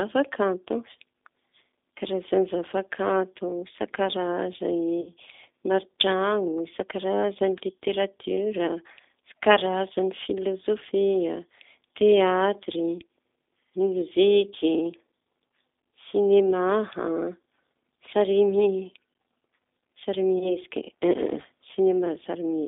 zava kanto, karaza zava kanto isan-karaizañy, maritraño isan-karaizañy, karza filôzofia, teatry, mozika sy sinemaha- sarimihetsiky -sinema